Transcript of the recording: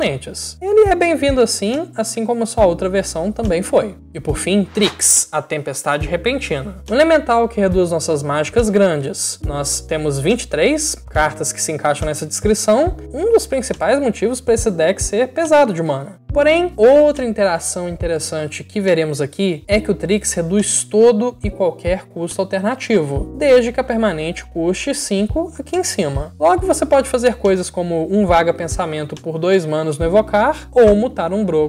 oponentes. Ele é bem-vindo assim, assim como sua outra versão também foi. E por fim, Trix, a Tempestade Repentina. Um elemental que reduz nossas mágicas grandes. Nós temos 23 cartas que se encaixam nessa descrição, um dos principais motivos para esse deck ser pesado de mana. Porém, outra interação interessante que veremos aqui é que o Trix reduz todo e qualquer custo alternativo, desde que a permanente custe 5 aqui em cima. Logo, você pode fazer coisas como um vaga pensamento por 2 manos no evocar, ou mutar um